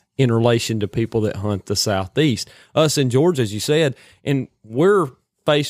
in relation to people that hunt the Southeast. Us in Georgia, as you said, and we're faced